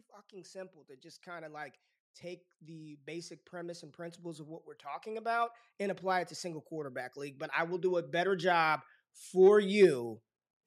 fucking simple to just kind of like take the basic premise and principles of what we're talking about and apply it to single quarterback league. But I will do a better job for you,